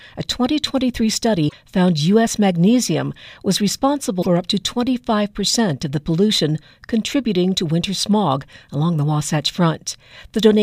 A 2023 study found U.S. magnesium was responsible for up to 25% of the pollution contributing to winter smog along the Wasatch Front. The